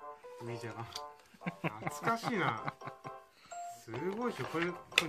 いゃん懐かしいなすごいでしょこれこれ